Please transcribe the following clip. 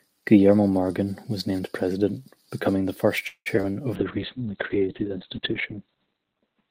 Guillermo Morgan was named president, becoming the first chairman of the recently created institution.